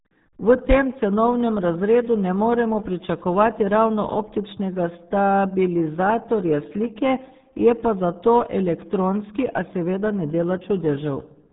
V tem cenovnem razredu ne moremo pričakovati ravno optičnega stabilizatorja slike, je pa zato elektronski, a seveda ne dela čudežev.